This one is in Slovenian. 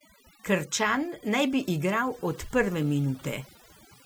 Krčan naj bi igral od prve minute.